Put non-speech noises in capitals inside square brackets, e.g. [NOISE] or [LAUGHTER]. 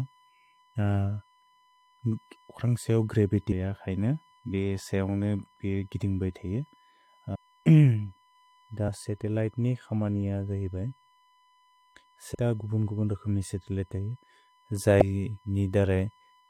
ओख्रन्ग्सेउ [HESITATION] ग्रेबेति इअ क्सैन बे सेओ ने बे गिदिन्बेइतेइअ। [HESITATION] द सेतेलैत ने क्समन् इअ द्जैब। गुबुन् गुबुन् रुकुम् ने सेतेलैत इअ। द्जै निदरे